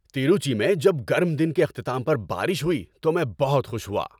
تروچی میں جب گرم دن کے اختتام پر بارش ہوئی تو میں بہت خوش ہوا۔